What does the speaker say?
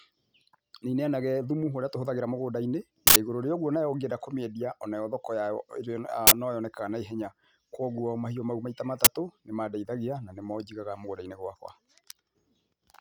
nĩineanaga thumu ũrĩa tũhũthagĩra mũgũnda-inĩ, na igũrũ rĩa ũguo nayo ũngĩenda kũmĩendia, o nayo thoko yayo noyonekaga na ihenya, koguo mahiũ mau maita matatũ, nĩ mandeithagia, na nĩmo njigaga, mũgũnda-inĩ gwakwa.